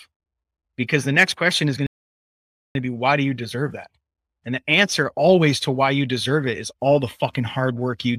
because the next question is going to be, why do you deserve that? And the answer always to why you deserve it is all the fucking hard work you